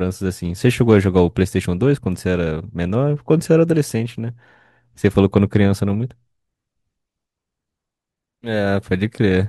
assim. Você chegou a jogar o PlayStation 2 quando você era menor? Quando você era adolescente, né? Você falou quando criança, não muito? É, pode crer.